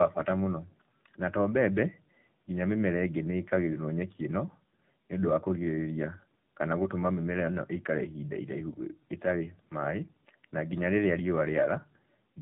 wa bata mũno, na to mbembe, nginya mĩmera ĩngĩ nĩ ĩkagĩrĩrwo nyeki ĩno, nĩũndũ wa kũgirĩrĩria kana gũtũma mĩmera ĩno ĩikare ihinda iraihu ĩtarĩ maĩ, na nginya rĩrĩa riũa rĩara,